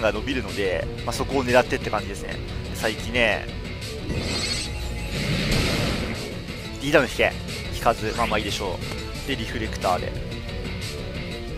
ンが伸びるので、まあ、そこを狙ってって感じですね。最近ね。D ダウン引け。引かず、まあまあいいでしょう。で、リフレクターで。